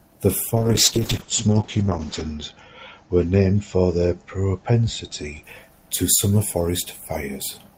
The forested Smoky Mountains were named for their propensity to summer forest fires.